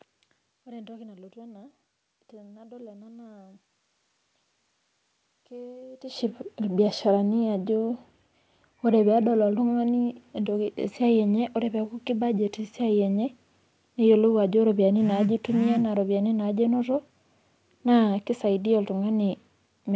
Ore entoki nalotu tena tenadol ena naa kitiship mbiasharani ajo ore pee dol oltung'ani esiaai enye peeku kibajet esiaai enye neyiolou ajo iropiyiani naaja itumia naa iropiyiani naaje enoto, naa kisaidia oltung'ani